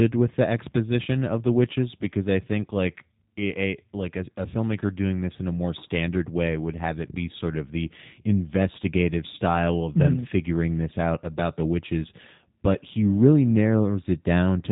with the exposition of the witches because I think like a, like a, a, filmmaker doing this in a more standard way would have it be sort of the investigative style of them mm-hmm. figuring this out about the witches but he really narrows it down to